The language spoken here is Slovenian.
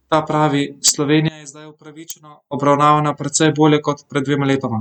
Ta pravi: "Slovenija je zdaj upravičeno obravnavana precej bolje kot pred dvema letoma.